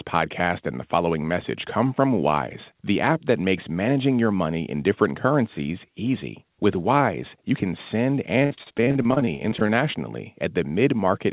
podcast and the following message come from Wise, the app that makes managing your money in different currencies easy. With Wise, you can send and spend money internationally at the mid market